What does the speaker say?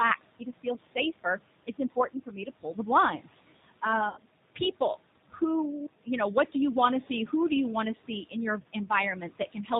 relaxed, for me to feel safer, it's important for me to pull the blinds. Um, people who you know what do you want to see who do you want to see in your environment that can help